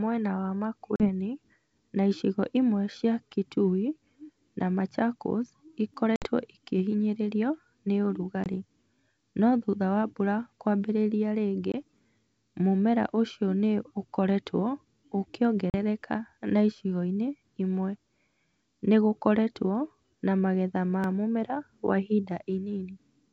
mwena wa Makueni na icigo imwe cia Kitui na Machakos ikoretwo ikĩhinyĩrĩrio nĩ ũrugarĩ, no thutha wa mbura kwambĩrĩria rĩngĩ, mũmera ũcio nĩ ũkoretwo ũkĩongerereka na icigo-inĩ imwe, nĩ gũkoretwo na magetha ma mũmera wa ihinda inini.